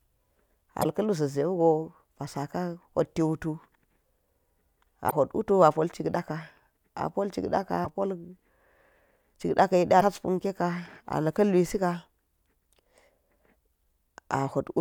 a pal ka̱ in zat ze wugo a sak hot ti wutu, hot wutu a pol chida ka, a pol chik da̱n ka̱yide atas punke ka a la̱ka̱n lusika a hot